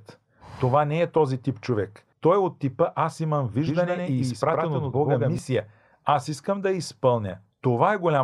Това не е този тип човек. Той е от типа аз имам виждане и изпратен от Бога мисия. Аз искам да изпълня. Това е голяма